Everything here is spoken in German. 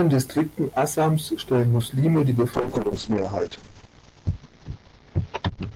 Distrikten Assams stellen Muslime die Bevölkerungsmehrheit.